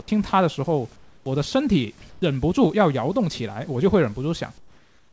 听它的时候，我的身体忍不住要摇动起来，我就会忍不住想，